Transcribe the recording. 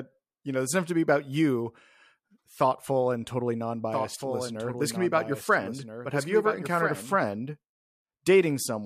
to, you know, this doesn't have to be about you, thoughtful and totally non biased listener. This can be about your friend, but have you ever encountered a friend dating someone